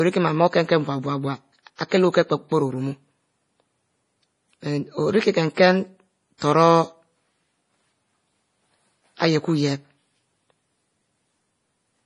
okinn-kinn Ipin Ipin ari kielo kile Ipieri piero oguo Ipiero orum ori kie kinn-turo I yehbiu-yeh